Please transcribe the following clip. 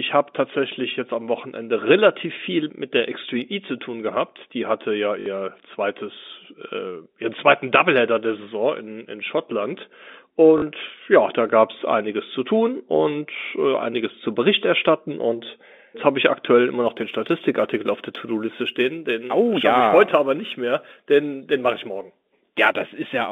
Ich habe tatsächlich jetzt am Wochenende relativ viel mit der Extreme E zu tun gehabt. Die hatte ja ihr zweites, äh, ihren zweiten Doubleheader der Saison in, in Schottland und ja, da gab es einiges zu tun und äh, einiges zu Bericht erstatten. Und jetzt habe ich aktuell immer noch den Statistikartikel auf der To-Do-Liste stehen. Den oh, schaffe ja. ich heute aber nicht mehr, denn den mache ich morgen. Ja, das ist ja